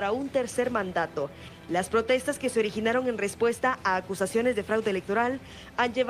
un tercer mandato. Las protestas que se originaron en respuesta a acusaciones de fraude electoral han